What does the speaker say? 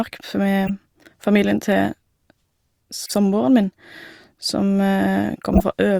på med familien til samboeren min, som kommer fra Øvre